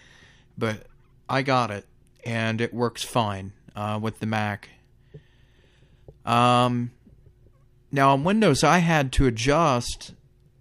but I got it and it works fine uh, with the Mac. Um, now on Windows, I had to adjust